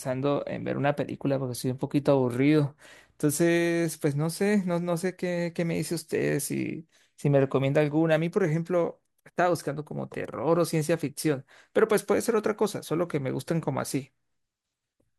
pensando en ver una película porque estoy un poquito aburrido. Entonces, pues no sé, no, no sé qué, qué me dice usted, si, si me recomienda alguna. A mí, por ejemplo, estaba buscando como terror o ciencia ficción, pero pues puede ser otra cosa, solo que me gustan como así.